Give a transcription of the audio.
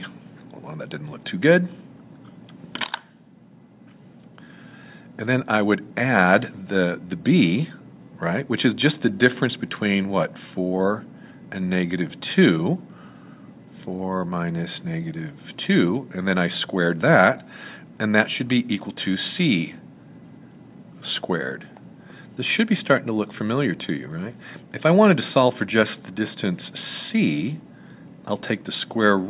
hold on, that didn't look too good. And then I would add the, the b, right, which is just the difference between, what, 4 and negative 2. 4 minus negative 2, and then I squared that, and that should be equal to c squared. This should be starting to look familiar to you, right? If I wanted to solve for just the distance c, I'll take the square